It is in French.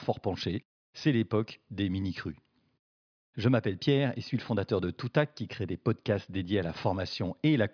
fort penchée. C'est l'époque des mini-crues. Je m'appelle Pierre et suis le fondateur de Toutac qui crée des podcasts dédiés à la formation et la